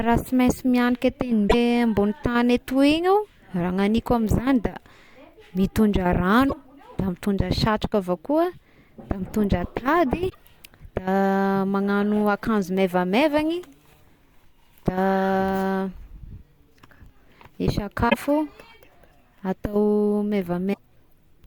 Sy mainsy mianiky tendrombohhitry ambogn'ny tany atoy igny ao raha nagniko amin'izany da mitondra ragno da mitondra satroka avao koa, da mitondra tady, da magnano akanjo maivamaivagny, da i sakafo atao maivamaivagna